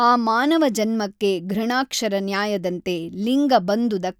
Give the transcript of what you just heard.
ಆ ಮಾನವಜನ್ಮಕ್ಕೆ ಘೃಣಾಕ್ಷರ ನ್ಯಾಯದಂತೆ ಲಿಂಗ ಬಂದುದ